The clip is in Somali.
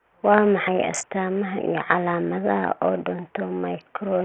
Waa maxay astamaha iyo calaamadaha Odontomicronychialka dysplasiga?